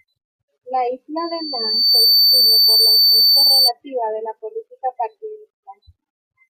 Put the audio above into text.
La isla de Man se distingue por la ausencia relativa de la política partidista.